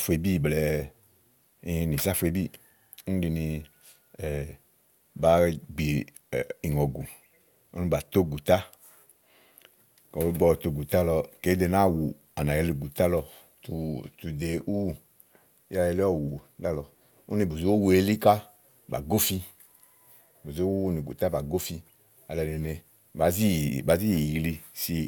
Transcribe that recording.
ìsáfuebí blɛ́ɛ ii nìsáfuebíì úni ɖini bàáa gbì ìŋɔ̀gù úni bà tó ùgùtá kɔ ígbɔ ɔwɔ to ùgùtá lɔ ke èéɖe náá wù, á ná yili ùgùtá lɔ tu ɖe úwù yá elí ɔwɔ wù ɖíàlɔ. úni bù zó wu elí ká bà gófi bàzó wu úwù nùgùtá bà gófi alɛ nà nene bà zi yì yilisi